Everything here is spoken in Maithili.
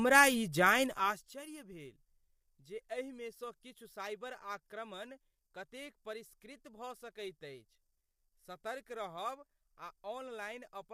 हमरा ई जानि आश्चर्य भेल जे एहिमेसँ किछु साइबर आक्रमण कतेक परिष्कृत भऽ सकैत अछि। सतर्क रहब आ ऑनलाइन